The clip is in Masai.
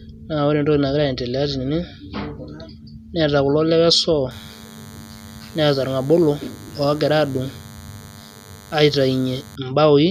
naa ore entoki nagira aendelea tene neeta kulo lewa e soo neeta irng'abolo ogira aadung aitainyie imbaoi